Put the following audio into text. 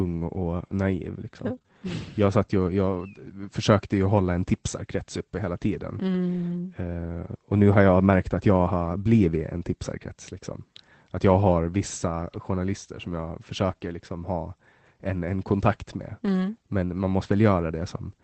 ung och naiv. Liksom. Jag, satt ju, jag försökte ju hålla en tipsarkrets uppe hela tiden. Mm. Uh, och nu har jag märkt att jag har blivit en tipsarkrets. Liksom. Att jag har vissa journalister som jag försöker liksom, ha en, en kontakt med. Mm. Men man måste väl göra det som